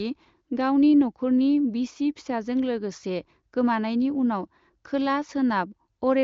गावनि नखरनि बिसि फिसाजों लोगोसे गोमानायनि उनाव खोला सोनाब